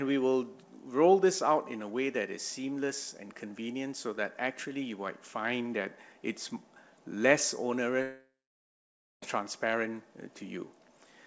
we will roll this out in a way that is seamless and convenient so that actually you might find that it's less onerous transparent uh, to you.